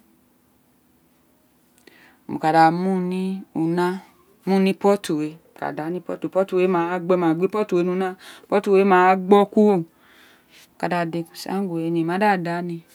mo ka da mu ní una mu ní ka da mu ní una mu ní pottr wẽ ma gbẽ wo ma mi pottr we ní ung potti we m̃a gbo kuro mo ka da da ekpo is angnwe we ní ní mó ma da da ní